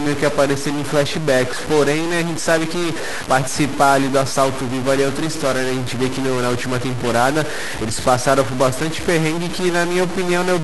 meio que aparecendo em flashbacks. Porém, né, a gente sabe que participar ali do Assalto Vivo ali é outra história, né? A gente vê que no- na última temporada eles passaram por bastante perrengue que, na minha opinião, né, o